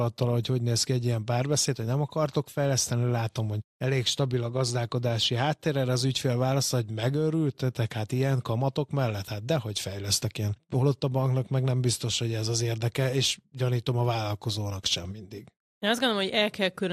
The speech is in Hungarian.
gondolattal, hogy hogy néz ki egy ilyen párbeszéd, hogy nem akartok fejleszteni, látom, hogy elég stabil a gazdálkodási háttér, erre az ügyfél válasz, hogy megőrültetek, hát ilyen kamatok mellett, hát dehogy fejlesztek ilyen. Holott a banknak meg nem biztos, hogy ez az érdeke, és gyanítom a vállalkozónak sem mindig. Én azt gondolom, hogy el kell